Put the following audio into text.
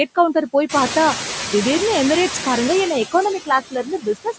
ticket counter போய் பார்த்தா, திடீர்னு எமிரேட்ஸ்காரங்க என்னை எகானமி கிளாஸ்ல இருந்து பிஸினஸ்